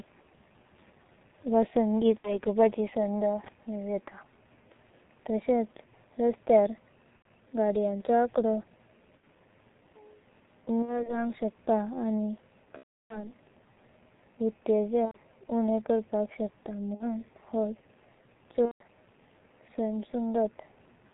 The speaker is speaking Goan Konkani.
वचपाच व संगीत आयकूनपाची संध मळून येता। ताशेंच रस्तेयर गाड्यांचो आकडो उनो करपाक शकतात आनी उतड़ाजन उणे करपाक शकतात। महुन्न हो चढ सायंसुसंगत